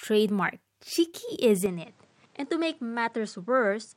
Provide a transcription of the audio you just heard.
trademark. Cheeky, isn't it? And to make matters worse,